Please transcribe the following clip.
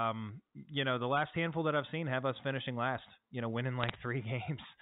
Um, you know, the last handful that I've seen have us finishing last. You know, winning like three games.